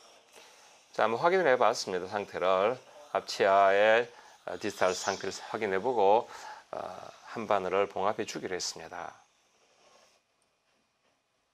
자, 한번 확인을 해봤습니다. 상태를 앞치아의 디지털 상태를 확인해보고 어, 한 바늘을 봉합해 주기로 했습니다.